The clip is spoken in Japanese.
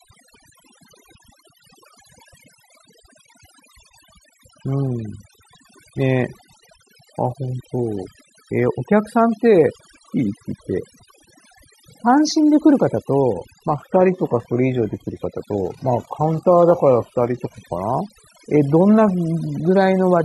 うん。ねえ。あ、本当。えーお客さんって、いい聞いて。単身で来る方と、まあ、2人とかそれ以上で来る方と、まあ、カウンターだから2人とかかなえーどんなぐらいの割